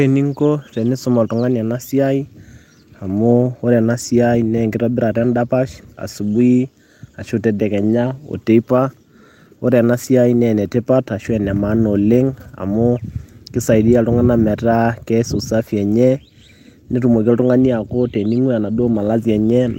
eninko tenisum oltung'ani ena siai amu wore enasiai naa enkitobirata endapash asubuhi ashu tedekenya oteipa ore ena siai naa enetipat ashu ene maana oleng kisaidia iltung'anak metaa kees usafi enye netumoki oltung'ani aaku tening'ua enaduo malazi enye